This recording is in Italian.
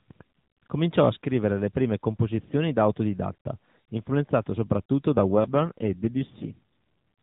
Cominciò a scrivere le prime composizioni da autodidatta, influenzato soprattutto da Webern e Debussy.